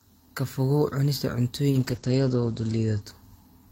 Ka fogow cunista cuntooyinka tayadoodu liidato.